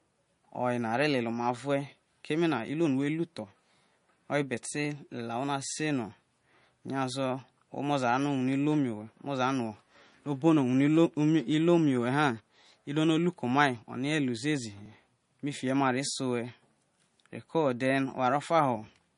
oyena o re lelie omarue keme na iruo no wo lu tho oye be te le lie awho na se ino nyaze omozara no o bo no o wune iruo mi owhe ha iruo no o lu ke omai orie lu zie zi hi fiki ye maro se owhe reko then oware ofa ho.